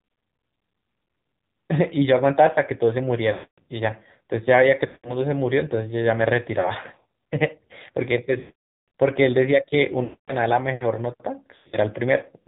Y yo aguantaba hasta que todos se murieran y ya. Entonces ya veía que mundo se murió, entonces yo ya me retiraba. Porque empecé, porque él decía que uno ganaba la mejor nota si era el primero.